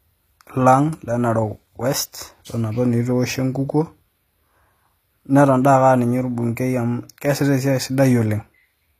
le Narok west peoshi enkukuo neton naake aninge ornungei amu keasita esiai sidai oleng,